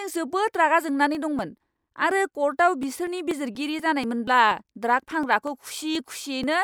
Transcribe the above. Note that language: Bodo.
जोबोद रागा जोंनानै दंमोन आरो कर्टआव बिसोरनि बिजिरगिरि जानायमोनब्ला ड्राग फानग्राखौ खुसि खुसियैनो